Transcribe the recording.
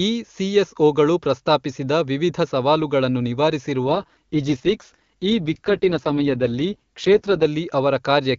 ಈ ಸಿಎಸ್ಓಗಳು ಪ್ರಸ್ತಾಪಿಸಿದ ವಿವಿಧ ಸವಾಲುಗಳನ್ನು ನಿವಾರಿಸಿರುವ ಇಜಿಸಿಕ್ಸ್, ಈ ಬಿಕ್ಕಟ್ಟಿನ ಸಮಯದಲ್ಲಿ ಕ್ಷೇತ್ರದಲ್ಲಿ ಅವರ ಕಾರ್ಯಕ್ಕೆ